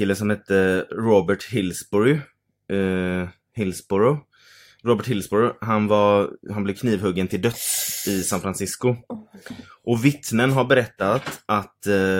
som hette Robert Hillsborough. Eh, Hillsborough. Robert Hillsborough, han, var, han blev knivhuggen till döds i San Francisco. Oh och vittnen har berättat att eh,